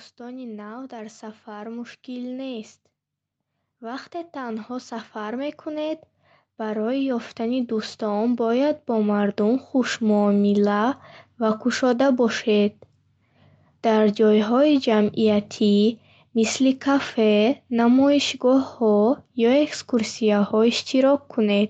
дустони нав дар сафар мушкил нест. Вақте танҳо сафар мекунед, барои ёфтани дӯстон бояд бо мардум хушмуомила ва кушода бошед. Дар ҷойҳои ҷамъиятӣ мисли кафе, намоишгоҳҳо ё экскурсияҳо иштирок кунед.